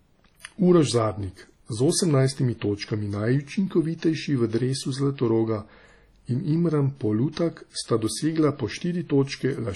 Uroš Zadnik, z osemnajstimi točkami najučinkovitejši v dresu Zlatoroga, in Imran Polutak sta dosegla po štiri točke,